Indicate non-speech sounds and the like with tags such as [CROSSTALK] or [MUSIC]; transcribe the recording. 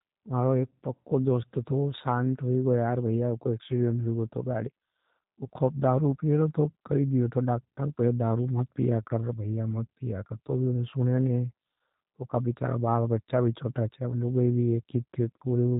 मारो एक पक्को दोस्त थो, शान्त होगा यार भाईया कोई एक्सेडियन होगा थो। गाड़ी [HESITATION] वो ख़ब दारू पिएल थो, कही दियो थो डाक्टन, पहले दारू मत पिया कर, भाईया मत पिया कर। तो भी उनने सुनेने, वो कबीचारा बाब बच्चा भी चोट अब लुगई भी एक्सेडियन पूरी भी